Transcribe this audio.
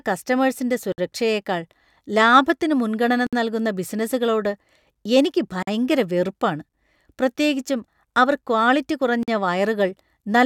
കസ്റ്റമേഴ്‌സിന്റെ സുരക്ഷയേക്കാൾ ലാഭത്തിന് മുൻഗണന നൽകുന്ന ബിസിനസുകളോട് എനിക്ക് ഭയങ്കര വെറുപ്പാണ് , പ്രത്യേകിച്ചും അവർ ക്വാളിറ്റി കുറഞ്ഞ വയറുകൾ നല്ല